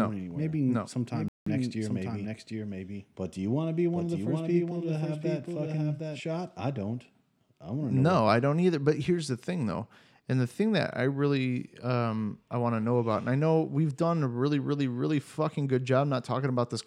going anywhere. No. Maybe sometime next year, maybe. But do you want to be one of the first people to have that fucking shot? I don't. I want to know. No, what. I don't either. But here's the thing, though. And the thing that I really um, I want to know about, and I know we've done a really, really, really fucking good job not talking about this